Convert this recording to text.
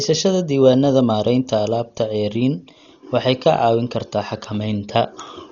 Haysashada diiwaannada maaraynta alaabta ceeriin waxay kaa caawin kartaa xakamaynta.